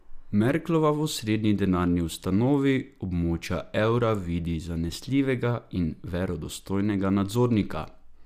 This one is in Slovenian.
Merklova v osrednji denarni ustanovi območja evra vidi zanesljivega in verodostojnega nadzornika.